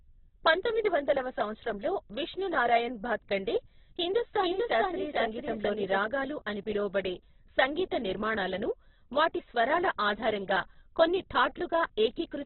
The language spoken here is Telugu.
పంతొమ్మిది వందలవ సంవత్సరంలో విష్ణు నారాయణ్ భాత్ఖండె, హిందుస్తానీ శాస్త్రీయ సంగీతంలోని రాగాలు అని పిలువబడే సంగీత నిర్మాణాలను, వాటి స్వరాల ఆధారంగా కొన్ని ఠాట్లుగా ఏకీకృతం